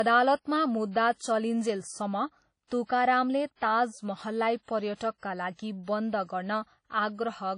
अदालतमा मुद्दा चलिन्जेलसम्म तुकारामले ताजमहललाई पर्यटकका लागि बन्द गर्न आग्रह